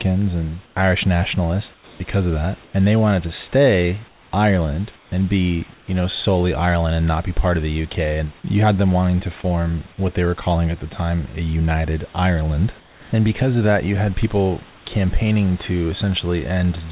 and irish nationalists because of that and they wanted to stay ireland and be you know solely ireland and not be part of the uk and you had them wanting to form what they were calling at the time a united ireland and because of that you had people campaigning to essentially end